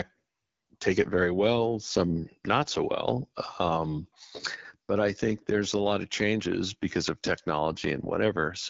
take it very well, some not so well. Um, but I think there's a lot of changes because of technology and whatever.